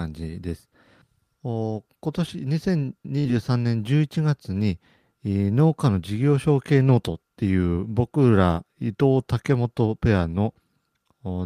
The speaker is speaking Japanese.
感じです。今年2023年11月に、えー、農家の事業承継ノートっていう僕ら伊藤竹本ペアの